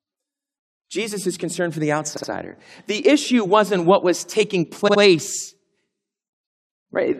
Jesus is concerned for the outsider. The issue wasn't what was taking place Right?